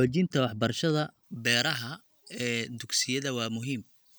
Xoojinta waxbarashada beeraha ee dugsiyada waa muhiim.